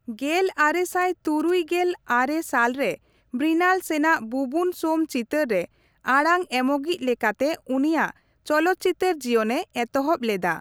ᱜᱮᱞ ᱟᱨᱮᱥᱟᱭ ᱛᱩᱨᱩᱭ ᱜᱮᱞ ᱟᱨᱮ ᱥᱟᱞ ᱨᱮ ᱢᱨᱤᱱᱟᱞ ᱥᱮᱱᱟᱜ 'ᱣᱩᱵᱚᱱ ᱥᱳᱢ' ᱪᱤᱛᱟᱹᱨ ᱨᱮ ᱟᱲᱟᱝ ᱮᱢᱚᱜᱤᱪ ᱞᱮᱠᱟᱛᱮ ᱩᱱᱤᱭᱟᱜ ᱪᱚᱞᱚᱛ ᱪᱤᱛᱟᱹᱨᱼᱡᱤᱭᱚᱱᱮ ᱮᱛᱚᱦᱚᱯ ᱞᱮᱫᱟ ᱾